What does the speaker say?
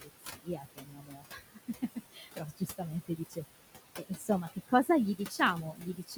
polizia, chiamiamo... Ross giustamente dice, e, insomma, che cosa gli diciamo? Gli